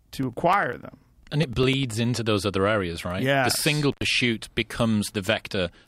to acquire them. And it bleeds into those other areas, right? Yeah. The single pursuit becomes the vector